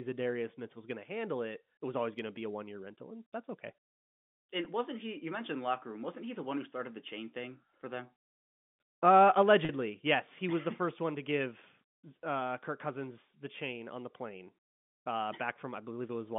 Za'Darius Smith was going to handle it, it was always going to be a one year rental, and that's okay and wasn't he? You mentioned locker room. Wasn't he the one who started the chain thing for them? Uh, allegedly, yes, he was the first one to give uh, Kirk Cousins the chain on the plane uh, back from I believe it was